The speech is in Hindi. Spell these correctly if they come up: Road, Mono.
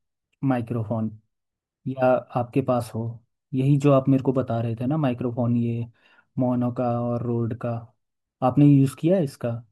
माइक्रोफोन या आपके पास हो यही जो आप मेरे को बता रहे थे ना माइक्रोफोन ये मोनो का और रोड का आपने यूज़ किया है इसका